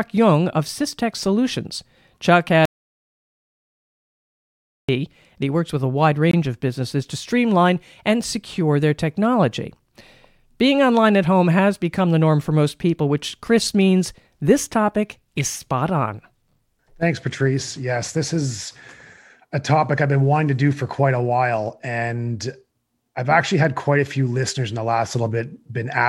Yeung of Cystech Solutions. Chuck has and he works with a wide range of businesses to streamline and secure their technology. Being online at home has become the norm for most people, which Chris means this topic is spot on. Thanks, Patrice. Yes, this is a topic I've been wanting to do for quite a while. And I've actually had quite a few listeners in the last little bit been